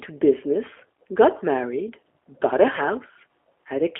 business, got married, bought a house, had a